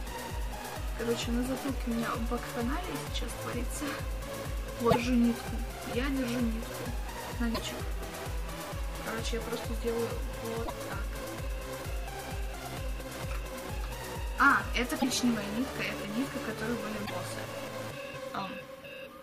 Короче, на затылке у меня бакханалия сейчас творится. Вот, держу нитку. Я держу нитку на узелочек. Короче, я просто сделаю вот так. А, это коричневая нитка, это нитка, которой были у волосы. А,